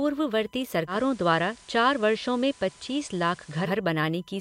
पूर्ववर्ती सरकारों द्वारा चार वर्षों में पच्चीस लाख घर बनाने की